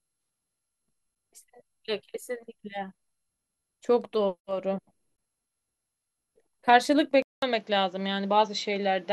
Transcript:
Kesinlikle, kesinlikle. Çok doğru. Karşılık beklememek lazım yani bazı şeylerden